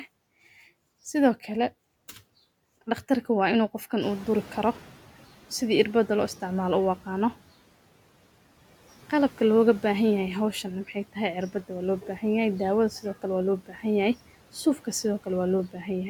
sidokale dhaqtarka wa inuu qofkan u duri Karo sidii cirbada lo isticmalana u aqaano qalabka lo ga bahanyahay hawshan Maxey tahay cirbada wa lobahan yahay dawada sidokale wa lo bahan yahay suufka sidokale wa lo bahan